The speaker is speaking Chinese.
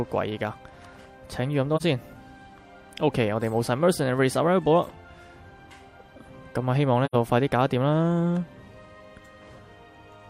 好贵噶，请要咁多先。OK，我哋冇晒 m e r c e n a r i s available 咯。咁啊，希望呢度快啲搞掂啦。